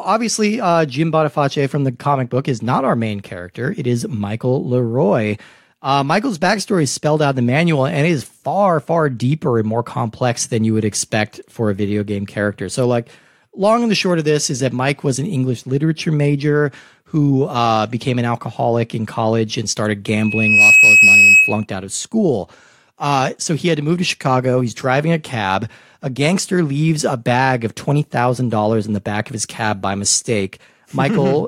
obviously uh, Jim Boniface from the comic book is not our main character. It is Michael Leroy. Uh, Michael's backstory is spelled out in the manual and it is far, far deeper and more complex than you would expect for a video game character. So, like, long and the short of this is that Mike was an English literature major who uh, became an alcoholic in college and started gambling, lost all his money, and flunked out of school. Uh, so he had to move to Chicago. He's driving a cab. A gangster leaves a bag of $20,000 in the back of his cab by mistake. Michael